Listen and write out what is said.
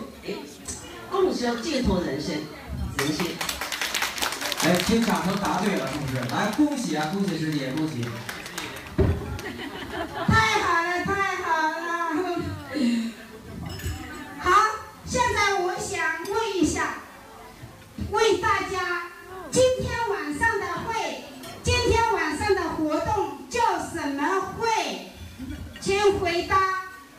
哎共修寄托人生，人心。哎，听掌声答对了是不是？来，恭喜啊恭喜师姐恭喜。太好了太好了。好，现在我想问一下，为大家。回答，